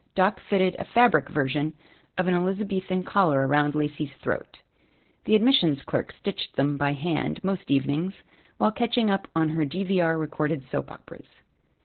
Doc fitted a fabric version of an Elizabethan collar around Lacey's throat. The admissions clerk stitched them by hand most evenings while catching up on her DVR recorded soap operas.